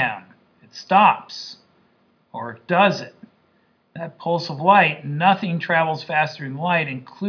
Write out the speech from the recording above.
it stops or does it? That pulse of light, nothing travels faster than light, including